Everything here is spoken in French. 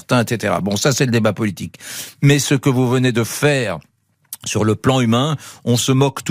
certains, etc. Bon, ça c'est le débat politique. Mais ce que vous venez de faire, sur le plan humain, on se moque